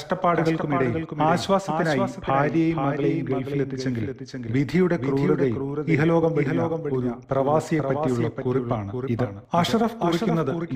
കഷ്ടപ്പാടുകൾക്കുമിടയിൽ ആശ്വാസത്തിനായി ഭാര്യയെയും മകളെയും ഗൾഫിലെത്തിച്ചെങ്കിലും വിധിയുടെ ക്രൂരതയിൽ ഇഹലോകം വെടിഞ്ഞ ഒരു പ്രവാസിയെ പറ്റിയുള്ള കുറിപ്പാണ് ഇത് അഷറഫ്